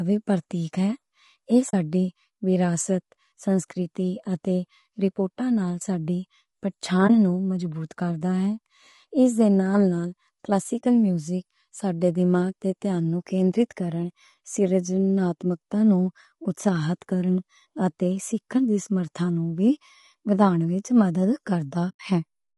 ہے۔